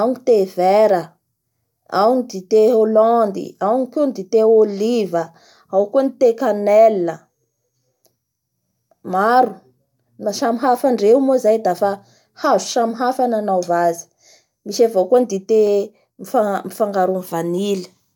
ao ny thé vert, ao ny dite holandy, ao kao ny dité olive aa, ao koa ny thé canel, maro, ny maha samy hafa adreo moa zany dafa hazo samy hafa ro nanaova azy. Misy avao koa ny dite mifa mif-mifangaro amin'ny vanily.